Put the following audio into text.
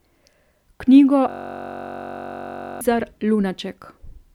Knjigo Izar Lunaček.